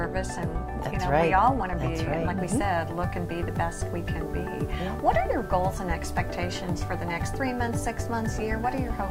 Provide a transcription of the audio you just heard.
service and That's you know right. we all want to be right. like we said look and be the best we can be. Yeah. What are your goals and expectations for the next three months, six months, year? What are your